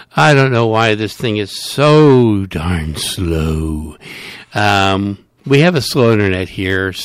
I don't know why this thing is so darn slow. Um, we have a slow internet here,